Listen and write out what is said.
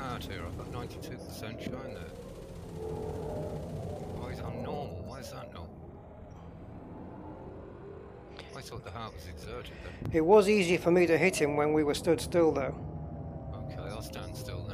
heart here? I've got 92% showing there. Why is that normal? Why is that normal? I thought the heart was exerted then. It was easy for me to hit him when we were stood still though. Okay, I'll stand still